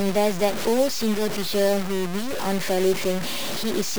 and there's that old single teacher who we unfairly think he is A